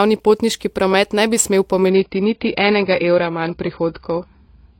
javni potniški promet ne bi smel pomeniti niti enega evra manj prihodkov.